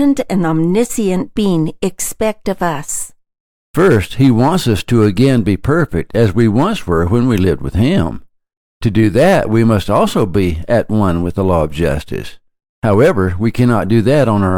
and omniscient being expect of us? First, he wants us to again be perfect as we once were when we lived with him. To do that, we must also be at one with the law of justice. However, we cannot do that on our